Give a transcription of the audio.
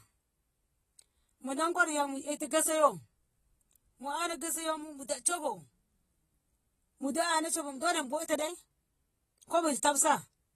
mudanko riya saimu e'tu gasayo mu 'yano gasiyonmu mudac caho mudacano caho ai dole muboita dai kawis tabsa